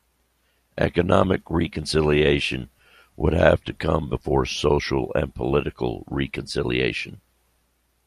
Economic reconciliation would have to come before social and political reconciliation.